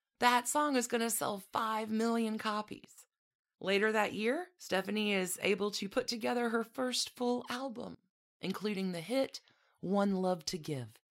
That song is going to sell 5 million copies. Later that year, Stephanie is able to put together her first full album, including the hit One Love to Give